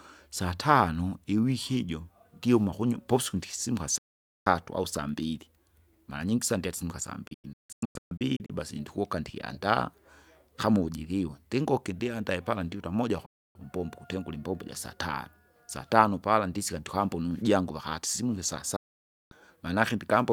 satano iwiki ijo ngiuma kunyu pousuku ndikisimuka samtatu au sambili. Maranyingi sana ndyasimuka sambili, nikasime sambaili basi ndikuwuka ndikyandaa kama uvijigiwe, ndinguke ndyandae pa ndiuta moja kwa kumbombo ukutengura imbombo jasatan, satano pala ndisika ndukakumbona ujangua vakatsimuke sasaba manake ndikambona